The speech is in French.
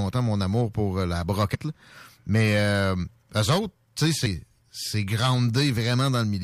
longtemps, mon amour pour la brocante. Mais euh, eux autres, tu sais, c'est grandé vraiment dans le